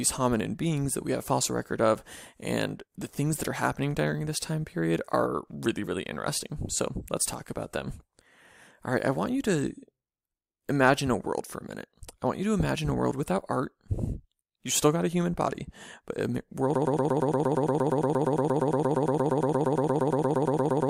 these hominin beings that we have fossil record of, and the things that are happening during this time period are really, really interesting. So, let's talk about them. All right, I want you to imagine a world for a minute. I want you to imagine a world without art. You still got a human body, but a world